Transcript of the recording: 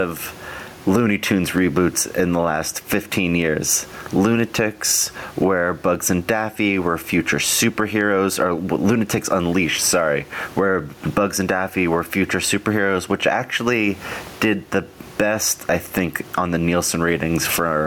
of Looney Tunes reboots in the last 15 years. Loonatics, where Bugs and Daffy were future superheroes, or Loonatics Unleashed, sorry, where Bugs and Daffy were future superheroes, which actually did the best, I think, on the Nielsen ratings for